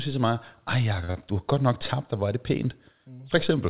siger til mig, ej Jacob, du har godt nok tabt dig, hvor er det pænt. Mm. For eksempel,